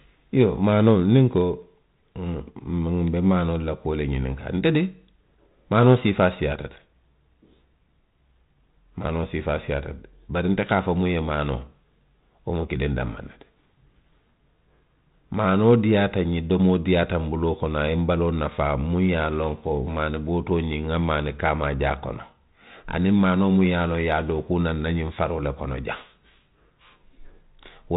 Iyoo, maanoo, niŋ nko, uŋ, nbe maanoolu la kuo le ňininkaa la, nte de. maanoo siifaa siiyaata le. maanoo siifaa siiyaata. Bari nte ka a fo muŋ ye maanoo, wo mu kiliŋ danmaŋ ne ti. Maanoo diiyaata nňe, domoo diiyaata nbuloo kono, a ye nbaloo nafaa. muŋ ye a loŋ ko. maani bootoo ňiŋ nŋa maani kaamaa je a kono. aniŋ maanoo muŋ ye a loŋ, i ye a dookuu naŋ nna ňiŋ faroo le kono jaŋ. Wo